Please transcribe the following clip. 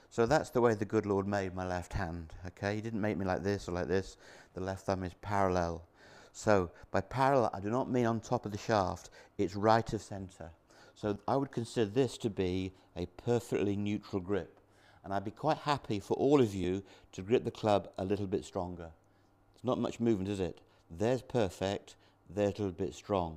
So that's the way the good Lord made my left hand, okay? He didn't make me like this or like this. The left thumb is parallel. So by parallel, I do not mean on top of the shaft. It's right of centre. So I would consider this to be a perfectly neutral grip. And I'd be quite happy for all of you to grip the club a little bit stronger. It's not much movement, is it? There's perfect, there's a little bit strong.